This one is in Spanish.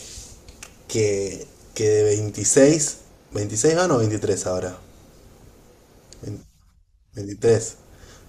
que, que de 26, 26 van o 23 ahora. Vein- 23.